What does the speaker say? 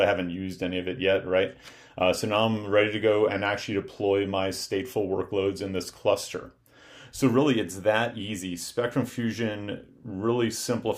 I haven't used any of it yet, right? Uh, so now I'm ready to go and actually deploy my stateful workloads in this cluster. So really it's that easy. Spectrum Fusion really